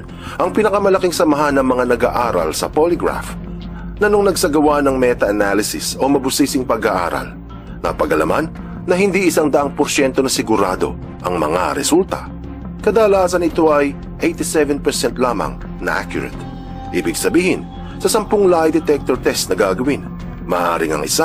ang pinakamalaking samahan ng mga nag-aaral sa polygraph na nung nagsagawa ng meta-analysis o mabusising pag-aaral, napagalaman na hindi isang daang porsyento na sigurado ang mga resulta. Kadalasan ito ay 87% lamang na accurate. Ibig sabihin, sa sampung lie detector test na gagawin, maaaring ang isa